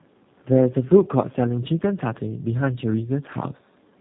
There IS A Food Court Selling Chicken Satay behind Cherise's House